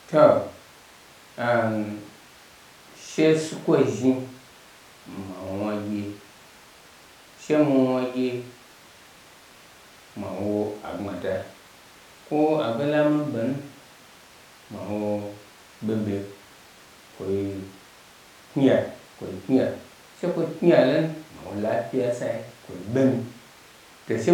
To am she sukwo zhni ma wnagye shemi wnagye mawo agbmada kwo aɓolami ɓenu mawo ɓeɓe kwoi knyiya shekwo knyi miya lonu ma wo laifiya sai kwoi ɓemi to she